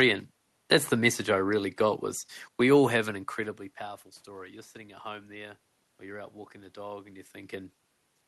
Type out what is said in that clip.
And that's the message I really got was we all have an incredibly powerful story. You're sitting at home there or you're out walking the dog and you're thinking,